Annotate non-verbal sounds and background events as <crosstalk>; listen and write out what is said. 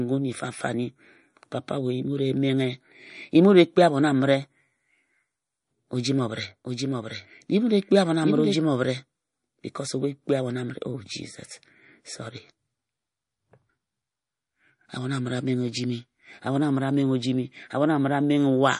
ngun nyi fafa nyi nse yim wut e kpii abhon amire ojimi obhire, yim wut e kpii abhon amire ojimi obhire, yim wut e kpii abhjon amire ojimi obhire <unintelligible> bicos ebhu ekpii abhon amire <unintelligible> oh Jisos sori abhon amire a menghe wa